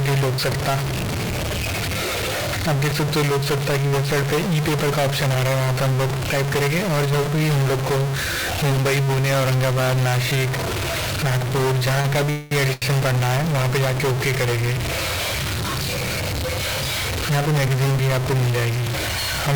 लोक सत्ता आप देख सकते हो लोक सत्ता की वेबसाइट पे ई पेपर का ऑप्शन आ रहा है वहाँ पे हम लोग टाइप करेंगे और जो भी हम लोग को मुंबई पुणे औरंगाबाद नासिक नागपुर जहाँ का भी एडिशन पढ़ना है वहाँ पे जाके ओके करेंगे यहाँ पे मैगज़ीन भी आपको मिल जाएगी हम